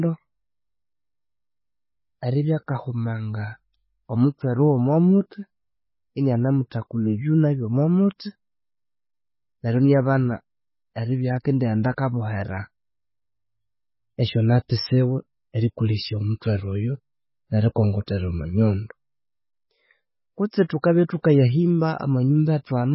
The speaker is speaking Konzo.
eribya kahumanga omutsweru wumwa muthi inanemuthakulha ebyuna byomwa muthi. Neryo inabana eribya ahakindighenda akabohera esyonathi siwe erikolesya omutwero oyo nerikongothera omwa nyondo. Kutsi thukabya thukayahimba amanyumba ethu anu